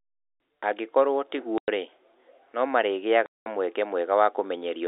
Angĩkorũo tiguo-rĩ, nĩ marĩgĩaga mweke mwega wa kũmenyerio